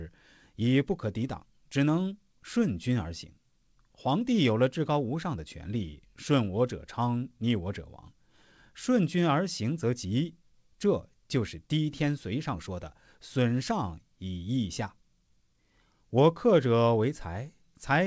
已不可抵挡，只能顺君而行。皇帝有了至高无上的权利，顺我者昌，逆我者亡。顺君而行则吉，这就是《低天随上说的“损上以益下”。我克者为财，财